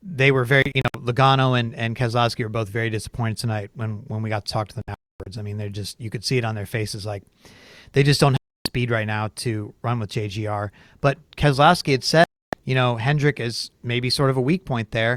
they were very you know Logano and and Keselowski were both very disappointed tonight when when we got to talk to them afterwards. I mean they're just you could see it on their faces like they just don't speed right now to run with JGR. But Keselowski had said you know Hendrick is maybe sort of a weak point there